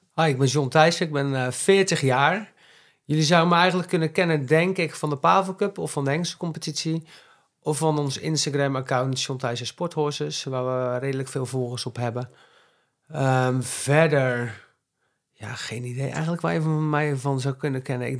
Hi, ik ben John Thijssen, ik ben 40 eh, jaar. Jullie zouden me eigenlijk kunnen kennen, denk ik, van de Pavel Cup of van de Engelse competitie. Of van ons Instagram-account John Thijssen Sporthorses, waar we redelijk veel volgers op hebben. Ehm, verder, ja, geen idee eigenlijk waar je mij van zou kunnen kennen. Ik